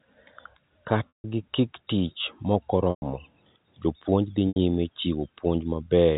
Kata gi giktich mokoromo, jopuonj dhi nyime chiwo puonj mabeyo